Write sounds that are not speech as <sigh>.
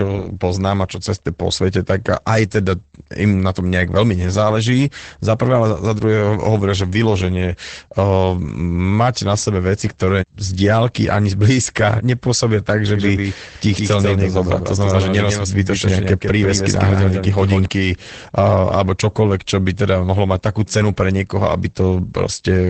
čo poznám, čo cesty po svete, tak aj teda im na tom nejak veľmi nezáleží. Za prvé, ale za druhé hovoria, že vyloženie uh, mať na sebe veci, ktoré z diálky ani z blízka <laughs> nepôsobia tak, že by ti chcel niekto zobrať. To znamená, že nenosí bytočne nejaké prívesky, náhrdelníky, hodinky uh, alebo čokoľvek, čo by teda mohlo mať takú cenu pre niekoho, aby to proste